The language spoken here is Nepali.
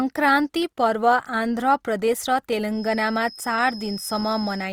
सङ्क्रान्ति पर्व आन्ध्र प्रदेश र तेलङ्गानामा चार दिनसम्म